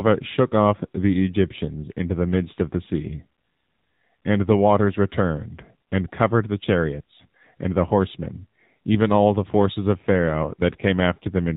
shook off the Egyptians into the midst of the sea and the waters returned, and covered the chariots, and the horsemen, even all the forces of Pharaoh that came after them into